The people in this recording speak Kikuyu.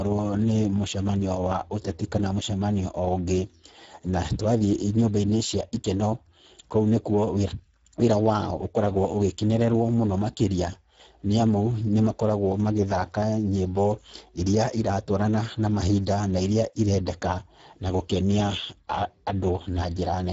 okorwo nĩ mũcemanio wa ũteti kana mũcemanio o ũngĩ na twathiĩ thĩinĩ wa nyũmba cia ikeno kũu nĩkuo wĩra wa wao ũkoragwo ũgĩkenererwo mũno makĩria, nĩamu nĩmakoragwo magĩthaka nyĩmbo iria iratwarana na mahinda na iria irendeka na gũkenia, a andũ na njĩra